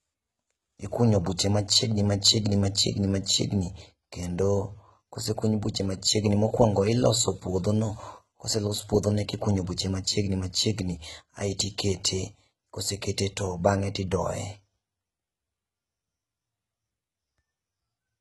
Ikunyo buche machiegni machiegni machiegni machiengi kendo kosekuny buche machiegni mokuongo iloso puodho no koselos puodho eka ikunyo buche machiegni machiegni aito ikete, kosekete aito bang'e to idoye